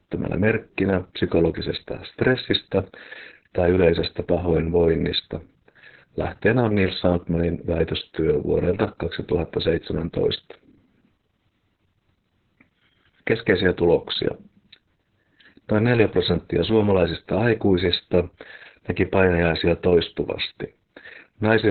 merkkinä psykologisesta stressistä tai yleisestä pahoinvoinnista. Lähteenä on Neil Sandmanin väitöstyö vuodelta 2017. Keskeisiä tuloksia. Noin 4 prosenttia suomalaisista aikuisista näki painajaisia toistuvasti. Naisilla